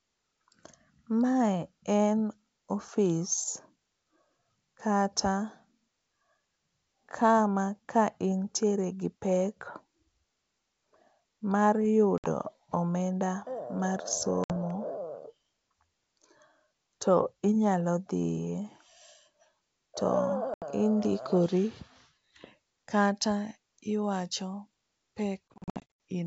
Mae en ofis kata kama ka intiere gi pek mar yudo omenda mar somo to inyalo dhiye to indikori kata iwacho pek ma in